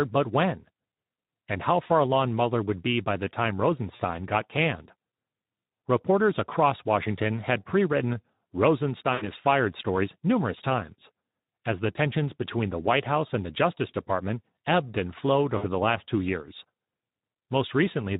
but when, and how far along Mueller would be by the time Rosenstein got canned. Reporters across Washington had pre written Rosenstein is fired stories numerous times as the tensions between the White House and the Justice Department ebbed and flowed the last two years. Most recently,